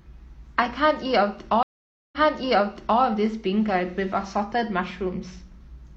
I can't eat all of this beancurd with Assorted Mushrooms